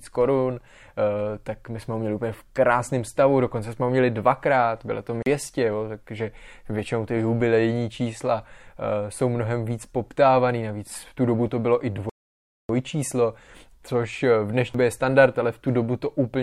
korun, eh, tak my jsme ho měli úplně v krásném stavu, dokonce jsme ho měli dvakrát, bylo to mi 200, jo, takže většinou ty jubilejní čísla eh, jsou mnohem víc poptávaný, navíc v tu dobu to bylo i dvojčíslo, což eh, v dnešní době je standard, ale v tu dobu to úplně